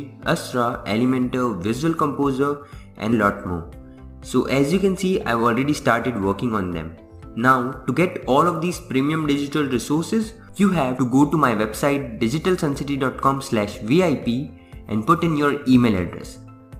Astra, Elementor, Visual Composer and lot more. So as you can see, I've already started working on them. Now, to get all of these premium digital resources, you have to go to my website digitalsuncity.com/vip and put in your email address.